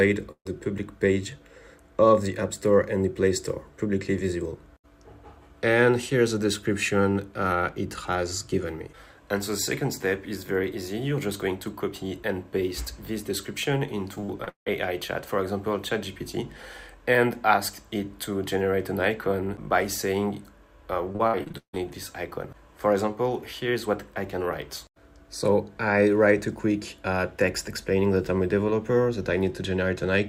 on the public page of the App Store and the Play Store, publicly visible. And here's the description uh, it has given me. And so the second step is very easy. You're just going to copy and paste this description into an AI chat, for example, ChatGPT, and ask it to generate an icon by saying, uh, why do you need this icon? For example, here's what I can write. So I write a quick uh, text explaining that I'm a developer, that I need to generate an